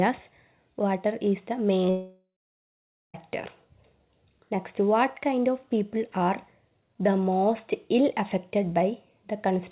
water is the major factor. Next, what kind of people are the most ill affected by the